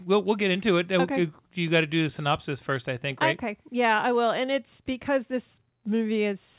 we'll we'll get into it. Okay. You got to do the synopsis first, I think, right? Okay. Yeah, I will. And it's because this movie is